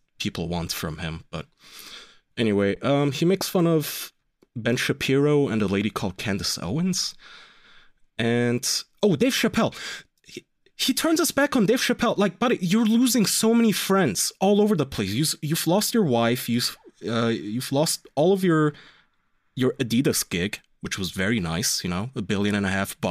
people want from him, but anyway, um, he makes fun of Ben Shapiro and a lady called Candace Owens. And oh, Dave Chappelle. He, he turns us back on Dave Chappelle. Like, buddy, you're losing so many friends all over the place. You, you've lost your wife. You've, uh, you've lost all of your your Adidas gig which was very nice, you know, a billion and a half